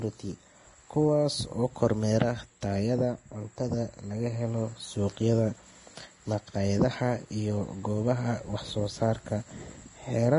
Authority Hay’adahan waxay kormeeraan tayada cunnada laga helo suuqyada, maqaaxiyaha, iyo goobaha wax soo saarka cunnada si loo hubiyo in heerarka